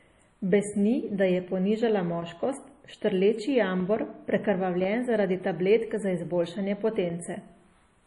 Besni, da je ponižala moškost, štrleči jambor, prekrvavljen zaradi tabletk za izboljšanje potence.